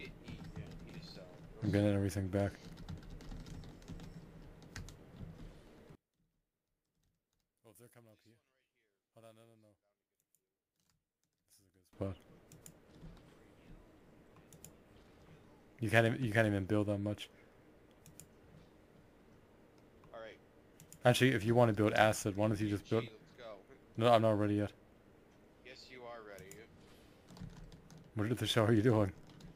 I'm getting everything back. Oh, if they're coming up here. Hold on, no, no, no. This is a good spot. You can't even, you can't even build that much. Actually, if you want to build acid, why don't you just build? No, I'm not ready yet. Yes, you are ready. What the show are you doing?